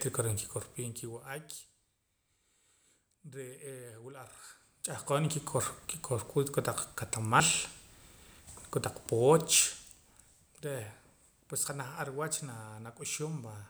reh nkikorpiim kiwa'ak re'ee wila ar ch'ahqon nkikorpiim kikatamal kotaq pooch reh pues janaj ar wach nanak'uxum va